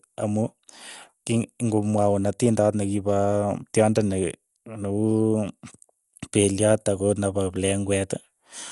amu king'omwaun atindot nekipo tyondo ne uu peliot akot nepo kipleng'wet,